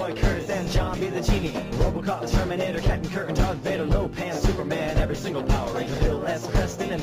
Curtis and John B. the Genie Robocop, Terminator, Captain Kirk and Darth Vader Pan, Superman, every single Power Ranger Bill S. Preston and